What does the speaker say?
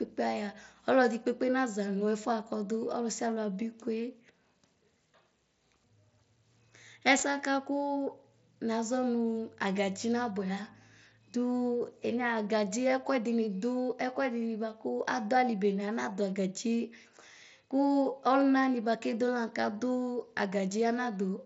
kpe aya; ɔlɔdikpekpe naʒa mɛfuɛakɔdu ɔlusialu abikue. Ɛsɛaka ku naʒɔ nuu agadzu nabuɛ a duu enia agadzi ɛkuɛdini du ɛkuɛdini bua ku aduali bene nadyagaɖzi, ku ɔlanani bakedila nkaduu agadzu anadu.